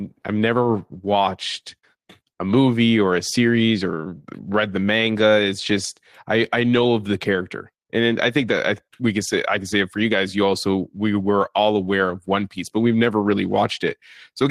I've never watched a movie or a series or read the manga. It's just I I know of the character. And I think that I, we can say I can say it for you guys. You also we were all aware of One Piece, but we've never really watched it. So